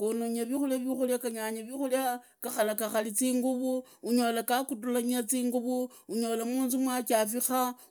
gakaragakaraga zinguru, muunzu muohafaka,